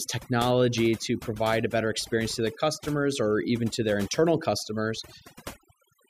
technology to provide a better experience to their customers or even to their internal customers,